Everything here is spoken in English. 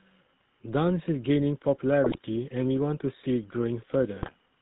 dance is gaining popularity and we want to see it growing further